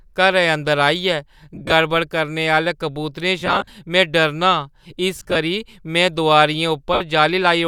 घरै अंदर आइयै गड़बड़ करने आह्‌ले कबूतरें शा में डरना आं। इस करी में दुआरियें उप्पर जाली लाई